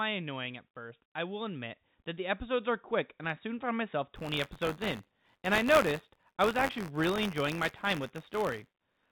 annoying at first, I will admit that the episodes are quick, and I soon found myself 20 episodes in, and I noticed I was actually really enjoying my time with the story.